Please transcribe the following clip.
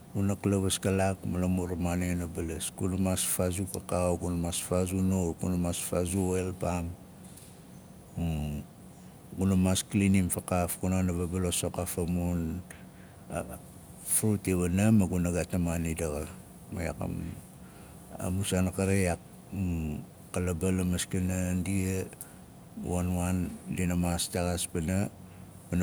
guna klawas kalaak ma lamur a maana xana balas. Guna maas faazu kakaau guna maas faazu nur guna maas gaazu oil paam guna maas klinim fakaaf kuna xana vabalos fakaaf a mun a- a frut iwana ma guna gaat a maana daxa ma iyaak a mun saan a kari iyaak ka laba la maskana ndia waan waan ndina maas texaas pana pana